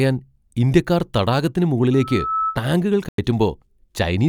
ഇന്ത്യക്കാർ തടാകത്തിന് മുകളിലേക്ക് ടാങ്കുകൾ കയറ്റുമ്പോ ചൈനീസ്